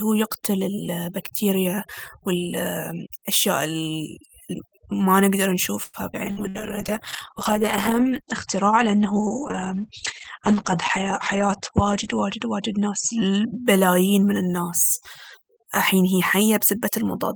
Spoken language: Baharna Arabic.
هو يقتل البكتيريا ولأشياء اللي ما نقدر نشوفها بالعين المجردة. وهاذا أهم اختراع لأن هو أنقذ- أنقذ حياة واجد واجد واجد ناس، بلايين من الناس أحين هي حية بسبة المضاد